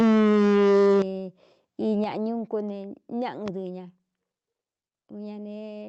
i ñaꞌa ñun co ne ñaꞌa ɨdɨɨnña nñ